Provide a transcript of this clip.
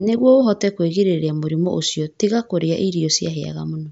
Nĩguo ũhote kwĩgirĩrĩria mũrimũ ũcio, iga kũrĩa irio ciahĩaga mũno.